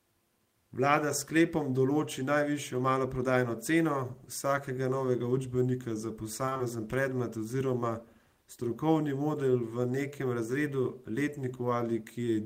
Vlada s sklepom določi najvišjo maloprodajno ceno vsakega novega učbenika za posamezen predmet oziroma strokovni modul v nekem razredu, letniku ali, ki je